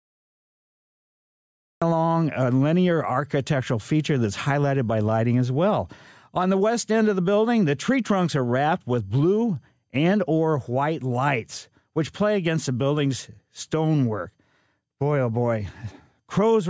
along a linear architectural feature that's highlighted by lighting as well. On the west end of the building, the tree trunks are wrapped with blue and or white lights, which play against the building's stonework. Boy, oh boy. Crows